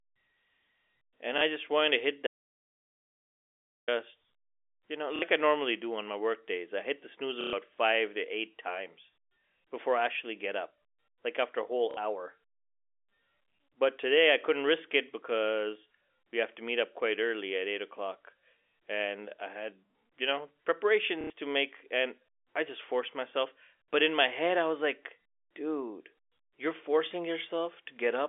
And I just wanted to hit just you know, like I normally do on my work days. I hit the snooze about 5 to 8 times before I actually get up like after a whole hour. But today I couldn't risk it because we have to meet up quite early at eight o'clock, and I had you know preparations to make, and I just forced myself. But in my head, I was like, dude, you're forcing yourself to get up